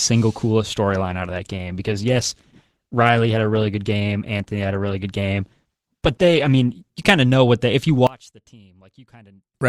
single coolest storyline out of that game because yes, Riley had a really good game, Anthony had a really good game, but they, I mean, you kind of know what they. If you watch the team, like you kind of